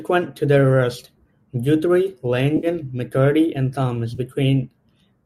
to their arrest, Guthrie, Langan, McCarthy and Thomas became